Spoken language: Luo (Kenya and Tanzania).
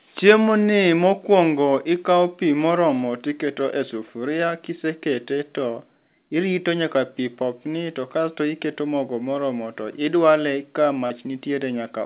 Chiemoni mokwongo ikawo pi moromo tiketo e sufuria kisekete to irito nyaka pi popni to kasto iketo mogo moromo to idwale ka mach nitiere nyaka